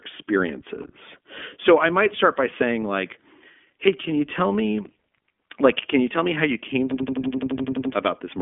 experiences. So I might start by saying, like, hey, can you tell me, like, can you tell me how you came to about this